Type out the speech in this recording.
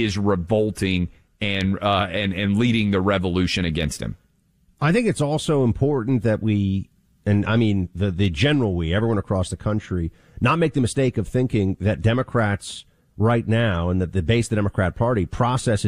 is revolting and, uh, and, and leading the revolution against him. I think it's also important that we, and I mean the, the general we, everyone across the country, not make the mistake of thinking that Democrats right now and that the base of the Democrat Party processes